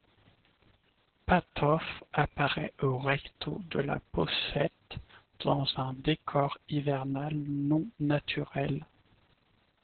Patof apparaît au recto de la pochette dans un décor hivernal non-naturel.